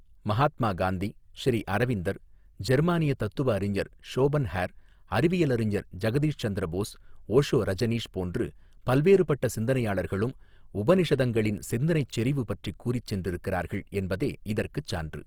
மகாத்மா காந்தி ஸ்ரீ அரவிந்தர் ஜெர்மானிய தத்துவ அறிஞர் ஷோபன்ஹேர் அறிவியல் அறிஞர் ஜகதீஷ் சந்திர போஸ் ஓஷோ ரஜனீஷ் போன்று பல்வேறுபட்ட சிந்தனையாளர்களும் உபநிஷதங்களின் சிந்தனைச் செறிவு பற்றிக் கூறிச் சென்றிருக்கிறார்கள் என்பதே இதற்குச் சான்று.